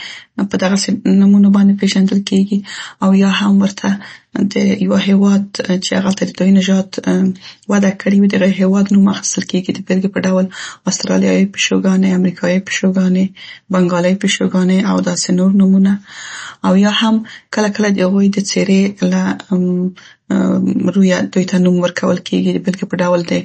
په دغسې نومونو باندې پيژندل کیګي او یا هم ورته د یوه هیواد چې هغلته د دوی نژاد وده کړې وي د د هغه هیواد نوم اخیستل کیګي. .رویه دوی ته نوم ورکول کیګي د بیلګې په ډول استرالیايۍ پیشوګانې، امریکایۍ پیشوګانې، بنګالۍ پیشوګانې او داسې نور نومونه او یا هم کله کله د هغوی د څیرې له د بیلګې په ډول د